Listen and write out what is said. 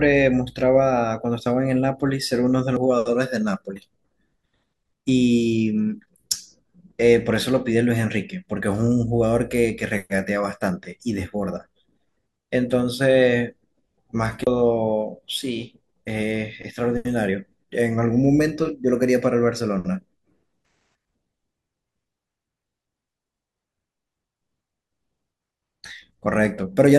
mostraba cuando estaba en el Napoli ser uno de los jugadores del Napoli. Y mm, eh, por eso lo pide Luis Enrique, porque es un jugador que, que regatea bastante y desborda. Entonces, más que todo, sí, es extraordinario. En algún momento yo lo quería para el Barcelona, correcto. Pero ya